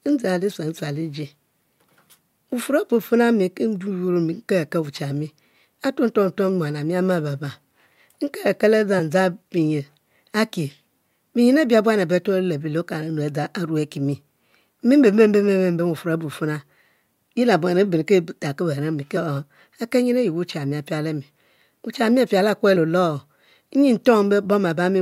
Nsual iji wufuor abu finu musi ntel ke wuchi ami atuomtuom muan ami ama babab, nkel a'dzang dzang binyin akie, binyin abi buan abe betuole le bi le okara a dzang ome akimi, mani ben'be ben fina, ye le buani eben etabo bene mikibekel yin ayi bepiale mi wuchami apiale kue lw olo nyi nto bom abam